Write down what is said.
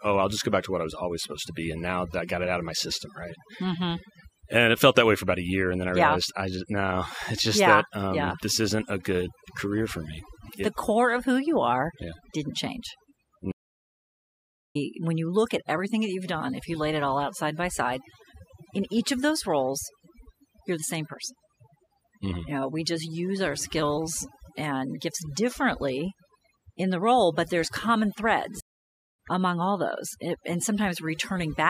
oh, I'll just go back to what I was always supposed to be, and now that I got it out of my system, right? Mm-hmm. And it felt that way for about a year, and then I realized yeah. I just no, it's just yeah. that um, yeah. this isn't a good career for me. It, the core of who you are yeah. didn't change. No. we when you look at everything that you've done, if you laid it all out side by side, in each of those roles, you're the same person. Mm-hmm. You know, we just use our skills and gifts differently in the role, but there's common threads among all those. It, and sometimes returning back